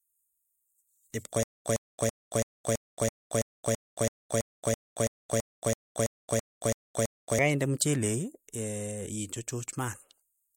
ipkoyam, yakainde mchelek ichuchuch maat.